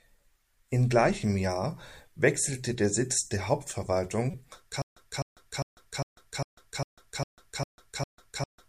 Im gleichen Jahr wechselte der Sitz der Hauptverwaltung von